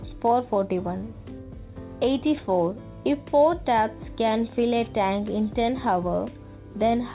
441. 84. If 4 taps can fill a tank in 10 hours, then